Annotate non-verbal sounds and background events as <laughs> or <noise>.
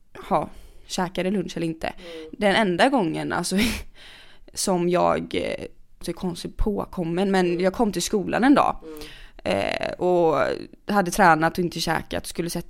ha, eh, käkade lunch eller inte. Mm. Den enda gången alltså <laughs> som jag, eh, låter konstigt påkommen, men mm. jag kom till skolan en dag. Mm. Eh, och hade tränat och inte käkat, och skulle sätta